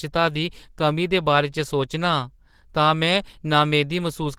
बचता दी कमी दे बारे च सोचना आं तां में नामेदी मसूस